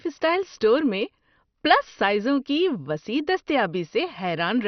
style store میں plus سائزوں کی وسیع دستیابی سے حیران